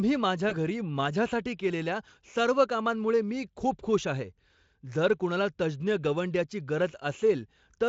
माझ्या घरी माझ्यासाठी केलेल्या सर्व कामांमुळे मी खूप खुश आहे. जर कुणाला तज्ज्ञ गवंड्याची गरज असेल तर